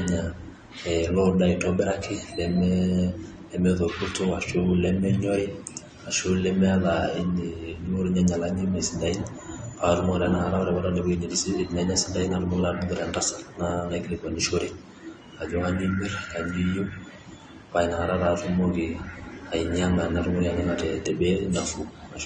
nyanya loodo aitobiraki, lemeeta orkuso ashu lemenyori, ashu lemeeta ijo irnyanya lemesidain. Patumoki ta tanakata ore paadol ewei netii irnyanya sidain ore padol entasat nalo aikilikwanishore, ajo kanyioo imir kanyioo iyieu. Pa inakata taa atumoki ainyang'a natumoki ayawa tebei nafuu.